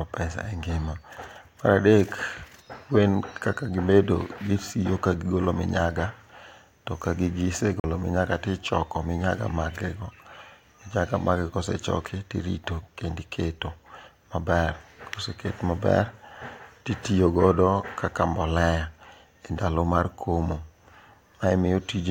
pesa e ngima. Adek, gwen kaka gibedo gisiko ka gigolo minyaga, to ka gisegolo minyaga tichoko minyaga magego nyaka magi kosechoki tirito kendiiketo maber. Koseket maber titiyogodo kaka mbolea e ndalo mar komo. Mae miyo tijni